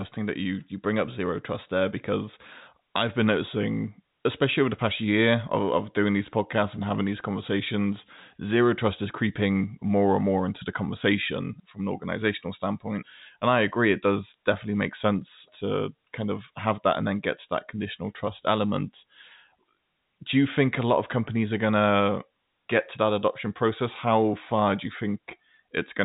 interesting that you you bring up zero trust there because I've been noticing especially over the past year of, of, doing these podcasts and having these conversations, zero trust is creeping more and more into the conversation from an organizational standpoint. And I agree, it does definitely make sense to kind of have that and then get to that conditional trust element. Do you think a lot of companies are going to get to that adoption process? How far do you think it's going